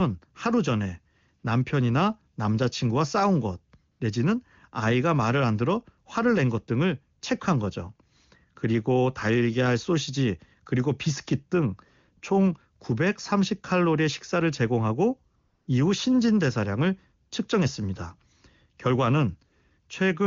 하루 전에 남편이나 남자친구와 싸운 것, 내지는 아이가 말을 안 들어 화를 낸 것 등을 체크한 거죠. 그리고 달걀, 소시지, 그리고 비스킷 등 총 930칼로리의 식사를 제공하고 이후 신진 대사량을 측정했습니다. 결과는 최근